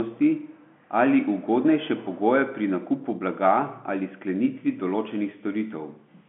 ali ugodnejše pogoje pri nakupu blaga ali sklenitvi določenih storitev.